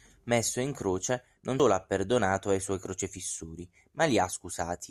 Messo in croce, non solo ha perdonato ai suoi crocefissori, ma li ha scusati.